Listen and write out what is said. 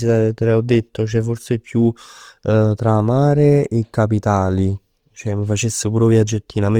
visità, te l'ho detto, ceh forse chiù tra mare e capitali. Ceh m' facess pur 'o viaggettino. A me